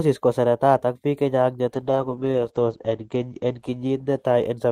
koseretat ak biik chechaang' chetindo komeystos en kinyit ne tai en